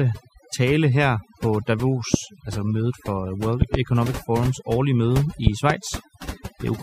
tale her på Davos, altså mødet for World Economic Forums årlige møde i Schweiz. Det er